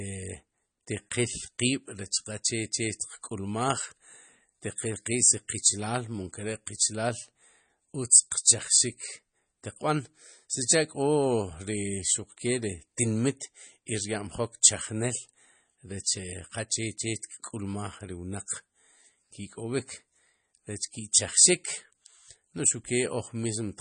e tiqilqiib'rech qache che xtiqk'ulmaj ti qiil qiib'si qichillal mu nkere'qichilaal utzz qchejxik tiqb'an sicha'k'o ri xuq ke ri tinmit irya'mjok chejneel qacheche xtk'ulmaj ri wnaq ki'k'ob'ik rech ki'chejxik, no'j xukee oj mis chj